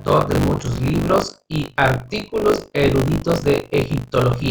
autor de muchos libros y artículos eruditos de egiptología.